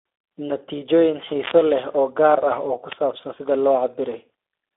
Natiijooyin xiiso leh oo gaar ah oo ku saabsan sida loo cabbiray.